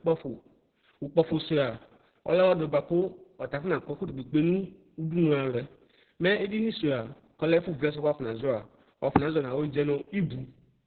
ʋkpafo sʋɛa ɔlɛ ɛwɔ di bʋakʋ ɔta akɔnakʋ ɛlʋ di kpekpe nʋ ʋdʋnʋ alɔɛ mɛ edinisʋɛa kɔkɛ ɛfʋwɛ suɛ kʋ wafɔnazɔɛa wafɔnazɔɛ nʋ adininʋ ibʋ